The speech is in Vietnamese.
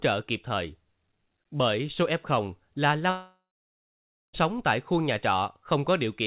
trợ kịp thời. Bởi số F0 là lao sống tại khu nhà trọ không có điều kiện